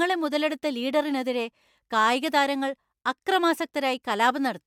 മുതലെടുത്ത ലീഡറിനെതിരെ കായിക താരങ്ങൾ അക്രമാസക്തരായി കലാപം നടത്തി.